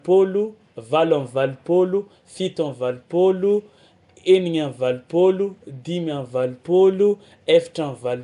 am'valopôlo, valo am'valopôlo, fito am'valopôlo, enigna am'valopôlo, dimy am'valopôlo, efatra